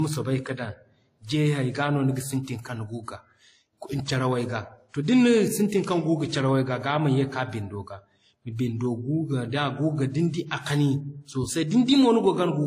nima soobay ka dan jeeray ga no niga sintin gan guga carawey ga. Din na sintin kaŋ guga carawey ga, g'a ma ye k'a bindo ga, ma bindo guga d'a guga din di a kani sosai, din di mo ni goo gan guga